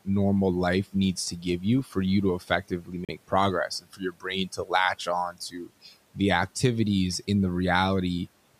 normal life needs to give you for you to effectively make progress and for your brain to latch on to the activities in the reality